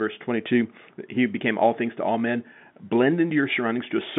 verse 22, he became all things to all men. Blend into your surroundings to a certain